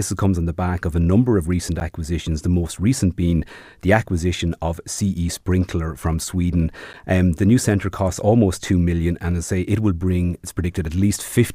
this comes on the back of a number of recent acquisitions, the most recent being the acquisition of CE Sprinkler from Sweden. Um, the new centre costs almost 2 million, and they say, it will bring, it's predicted, at least 50